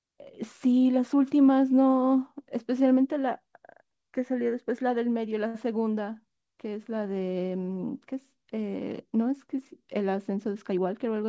Eh, Sí, las últimas no, especialmente la que salió después, la del medio, la segunda, que es la de, mm, ¿qué es? Eh, no es que es el ascenso de Skywalker o algo